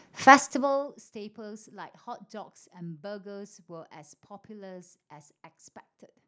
festival staples like hot dogs and burgers were as popular's as expected